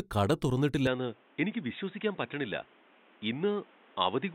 കട തുറന്നിട്ടില്ലാന്ന് എനിക്ക് വിശ്വസിക്കാൻ പറ്റണില്ലാ! ഇന്ന് അവധി